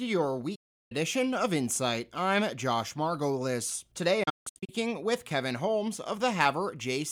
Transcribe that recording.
your weekend edition of Insight. I'm Josh Margolis. Today I'm speaking with Kevin Holmes of the Havre